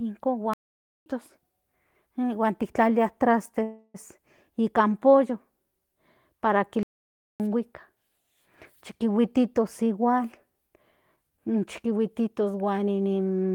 ijkon huan pollitos huan tlalia trastes ikan pollo para kininkon kinhuika chihuititos igual in chikihuititos huan in